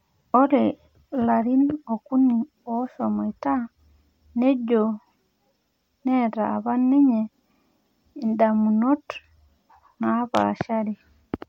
Ore larin okuni ooshomoita nejo neeta apa ninye indamunot naapashari